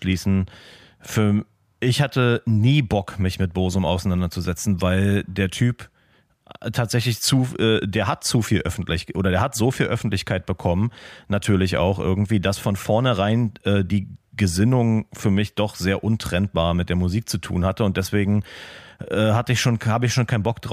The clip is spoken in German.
abzuschließen, für ich hatte nie Bock, mich mit Bosum auseinanderzusetzen, weil der Typ tatsächlich zu, äh, der hat zu viel öffentlich oder der hat so viel Öffentlichkeit bekommen, natürlich auch irgendwie, dass von vornherein äh, die Gesinnung für mich doch sehr untrennbar mit der Musik zu tun hatte und deswegen äh, hatte ich schon, habe ich schon keinen Bock